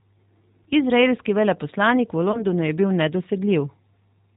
Izraelski veleposlanik v Londonu je bil nedosegljiv.